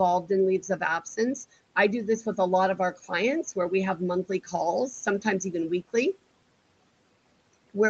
involved in leaves of absence. I do this with a lot of our clients where we have monthly calls, sometimes even weekly, where